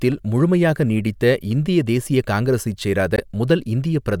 முழுமையாக நீடித்த இந்திய தேசிய காங்கிரசைச் சேராத முதல் இந்தியப்